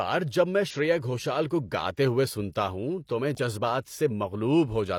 بار جب میں شریا گھوشل کو گاتے ہوئے سنتا ہوں تو میں جذبات سے مغلوب ہو